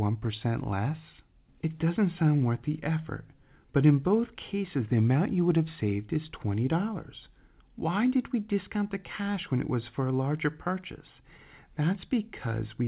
1% less? It doesn't sound worth the effort, but in both cases, the amount you would have saved is $20. Why did we discount the cash when it was for a larger purchase? That's because we